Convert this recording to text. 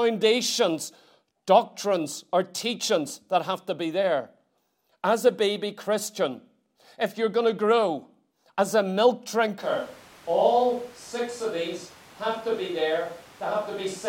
foundations, doctrines, or teachings that have to be there. As a baby Christian, if you're going to grow as a milk drinker, all six of these have to be there. They have to be